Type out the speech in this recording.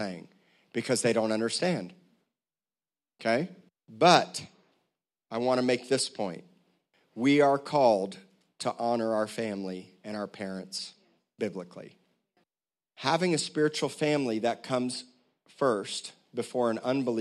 saying because they don't understand. Okay? But I want to make this point. We are called to honor our family and our parents biblically. Having a spiritual family that comes first before an unbelieving